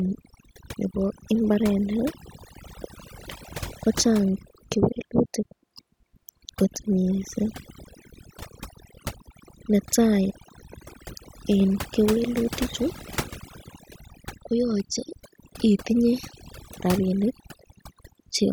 nebo imbarenik iih kochang kewelutik kot mising, netai en kewelutik chu koyoche itinye rabinik